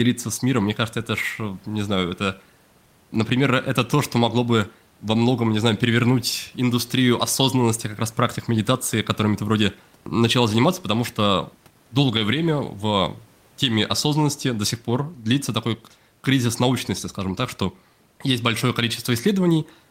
делиться с миром, мне кажется, это ж, не знаю, это, например, это то, что могло бы во многом, не знаю, перевернуть индустрию осознанности как раз практик медитации, которыми ты вроде начала заниматься, потому что долгое время в теме осознанности до сих пор длится такой кризис научности, скажем так, что есть большое количество исследований,